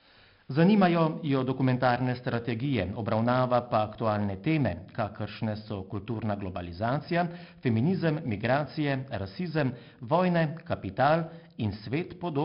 Zanimajo jo dokumentarne strategije, obravnava pa aktualne teme, kakršne so kulturna globalizacija, feminizem, migracije, rasizem, vojne, kapital in svet podob